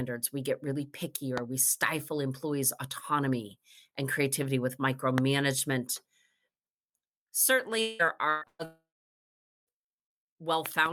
standards. We get really picky or we stifle employees' autonomy and creativity with micromanagement. Certainly, there are other well